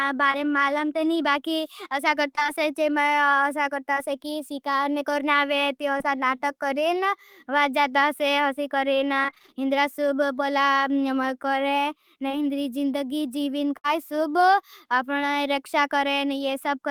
बारे मालांतनी बहाकि उसा करता है। जिसें छें वाहो समगी जाइनाक जाइसें होसा नातक करें। होसि करें। हिंदरा सूज, भोलानेाशी करें। हजिव नआपस आपन रक्षा करेट् येसंप